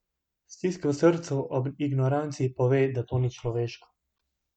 Stisk v srcu ob ignoranci, pove, da to ni človeško!